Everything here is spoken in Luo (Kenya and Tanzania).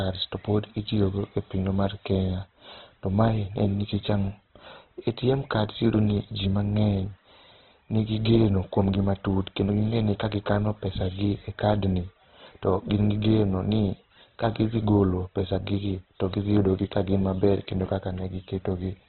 kads to pod itiyogo e pinywa mar Kenya. To mae en nikech ang'o? ATM kads iyudo ni ji mang'eny nigi geno kuom gi matut kendo ging'eni ka gikano pesagi ne kad ni to gin gi geno ni ka gidhi golo pesagige to gidhiyudo ka gin maber kendo kaka negi ketogi